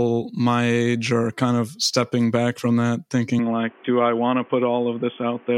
my age are kind of stepping back from that, thinking like, do I want to put all of this out